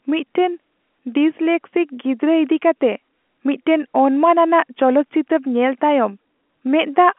ᱢᱤᱫᱴᱟᱝ ᱰᱤᱥᱞᱮᱠᱥᱤᱠ ᱜᱤᱫᱽᱨᱟᱹ ᱤᱫᱤ ᱠᱟᱛᱮ ᱢᱤᱫᱴᱟᱝ ᱚᱱᱢᱟᱱ ᱟᱱᱟᱜ ᱪᱚᱞᱚᱛ ᱪᱤᱛᱟᱹᱨ ᱧᱮᱞ ᱛᱟᱭᱚᱢ ᱢᱮᱫ ᱫᱟᱜ